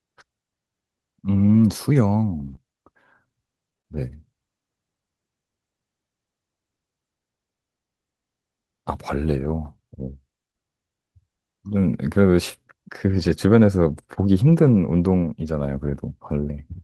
음, 수영. 네. 아, 발레요. 네. 음, 그래도, 쉽- 그, 이제, 주변에서 보기 힘든 운동이잖아요, 그래도, 발레.